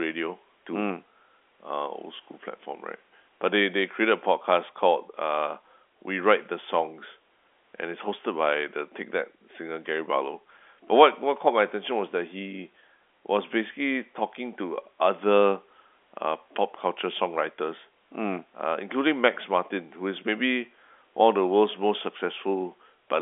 Radio 2 mm. uh, old school platform, right? But they, they created a podcast called uh, We Write the Songs, and it's hosted by the Take That singer Gary Barlow. But what, what caught my attention was that he was basically talking to other uh, pop culture songwriters, mm. uh, including Max Martin, who is maybe one of the world's most successful but